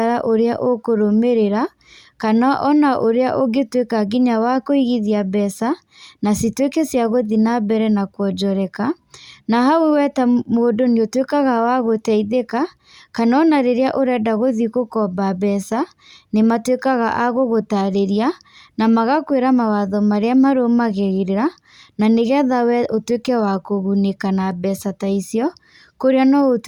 ũrĩa ũkũrũmĩrĩra, kana ona ũrĩa ũngĩtuĩka nginya wa kũigithia mbeca, na cituĩke cia gũthi na mbere na kuonjoreka. Na hau we ta mũndũ nĩ ũtuĩkaga wa gũteithĩka, kana ona rĩrĩa ũrenda gũthi gũkomba mbeca, nĩ matuĩkaga a gũgũtarĩria, na magakwĩra mawatho marĩa marũmagagĩrĩra, na nĩgetha we ũtuĩke wa kũgunĩka na mbeca ta icio, kũrĩa no